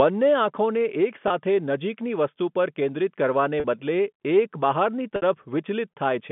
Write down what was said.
બંને આંખોને એકસાથે નજીકની વસ્તુ પર કેન્દ્રિત કરવાને બદલે, એક બહારની તરફ વિચલિત થાય